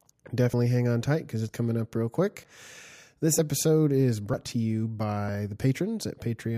definitely hang on tight because it's coming up real quick. This episode is brought to you by the patrons at